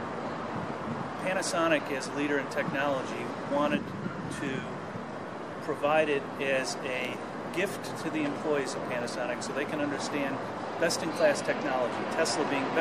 Panasonic, as a leader in technology, wanted to provide it as a gift to the employees of Panasonic so they can understand best-in-class technology, Tesla being